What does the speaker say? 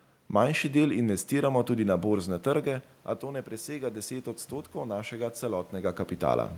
Manjši del investiramo tudi na borzne trge, a to ne presega deset odstotkov našega celotnega kapitala.